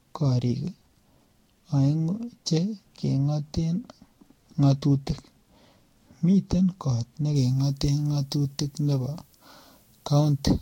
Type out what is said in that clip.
ortinwek Che keboisien keyoen boisinoto ak angoit kasarta nebo keges nganuk ko miten mashinisiekEn emetab Kenya ko miten korik aengu Che kengaten ngatutik miten kot nekengoten ngatutik nebo kaunti